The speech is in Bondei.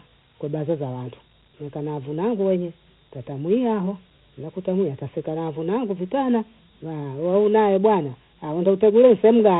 kobazi za watu, nikana vinangu wenye tatamwia hao, nakuta mie nataseka wavunangu vitana, na wou nae bwana ndo utegule sehemu gaya.